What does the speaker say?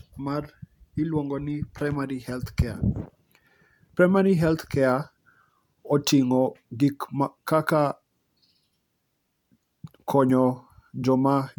mar iluongo ni primary health care. Primary health care oting'o gik ma kaka konyo joma